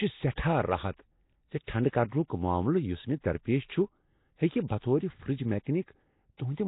چُھ سیٹھاہ راحت زِ ٹھنڈٕ كرنُك معاملہٕ یُس مےٚ درپیش چُھ ، ہیكہِ بطور فرج میكنِك تُہندِ